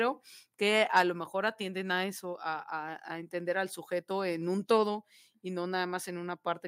que a lo mejor atienden a eso, a, a entender al sujeto en un todo y no nada más en una parte